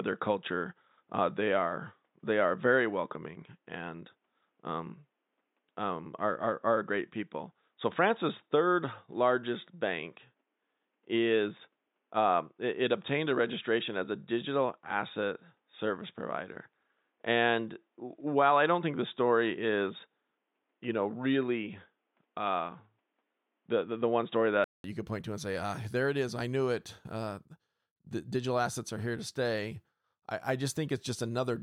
their culture, uh, they are they are very welcoming and um, um, are, are are great people. So France's third largest bank is um, it, it, obtained a registration as a digital asset service provider. And while I don't think the story is, you know, really uh, the, the, the one story that that you could point to and say, ah, there it is, I knew it. Uh, the digital assets are here to stay. I, I just think it's just another